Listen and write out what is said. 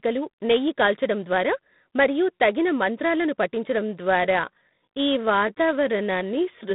నెయ్యి కాల్చడం ద్వారా మరియు తగిన మంత్రాలను పఠించడం ద్వారా ఈ వాతావరణాన్ని